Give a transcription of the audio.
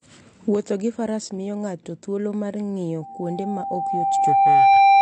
Wuotho gi faras miyo ng'ato thuolo mar ng'iyo kuonde ma ok yot chopoe.